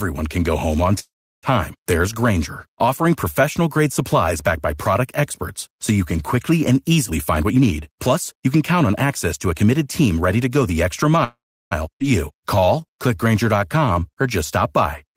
everyone can go home on time. There's Granger, offering professional grade supplies backed by product experts so you can quickly and easily find what you need. Plus, you can count on access to a committed team ready to go the extra mile you. Call, clickgranger.com, or just stop by.